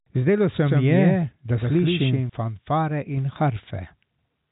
Zdelo se mi je, da slišim fanfare in harfe.